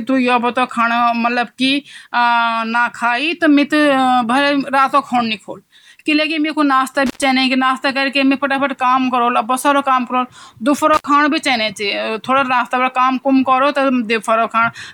तंदुरुस्त और जल्दी नाश्ता बणाणे खातिर कई विकल्प छन: फ्रूटऔर ओट्स स्मूदी - एक गिलास दूध या दही, ओट्स आ मनपसंद फल (जन केला, सेब, या जामुन) मिलेकि मिक्सर मं पीस देन। यू पाचन शक्ति खातिर स्वादिष्ट विकल्प छ। उपमा या पोहा - यू ताजगी और पोषण सी भरू एकदम जल्दी बनदु । बणाणु भी सरल छ, बस प्याज, टमाटर और